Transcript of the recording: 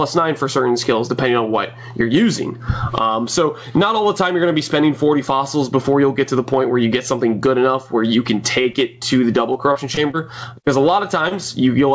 plus nine for certain skills, depending on what you're using. Um, so not all the time you're going to be spending 40 fossils before you'll get to the point where you get something good enough where you can take it to the double corruption chamber. Because a lot of times you, will